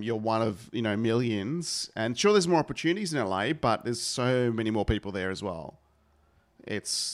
you're one of you know millions, and sure, there's more opportunities in LA, but there's so many more people there as well. It's